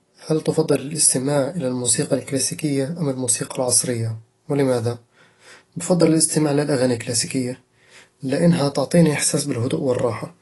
هل تفضل الاستماع إلى الموسيقى الكلاسيكية أم الموسيقى العصرية؟ ولماذا؟ بفضّل الاستماع للاغاني الكلاسيكية لأنها تعطيني إحساس بالهدوء والراحة،